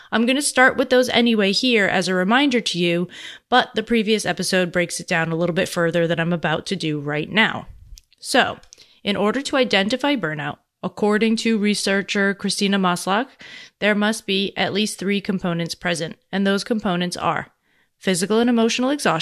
I'm going to start with those anyway here as a reminder to you, but the previous episode breaks it down a little bit further than I'm about to do right now. So, in order to identify burnout, according to researcher Christina Maslach, there must be at least three components present, and those components are physical and emotional exhaustion,